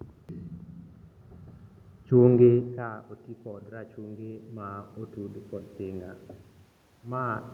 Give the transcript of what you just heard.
chungi ka otikod rachungi ma oti kod tinga. Ma